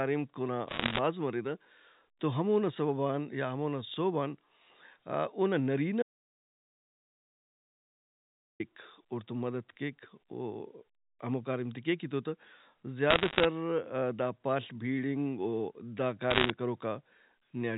کاریمک اونا بھاز مریرہ۔ تو ہمو نا سوب آن یا ہمونا سوب آن اونا نرینہ کیک۔ اوڑتو مدت کیک او ہمو کاریمت ئے کیک ای تو تہ۔ زیادہ تر دا پاڷ بِیڑِنگ او دا کاریم ئے کروکا نیاڑِیک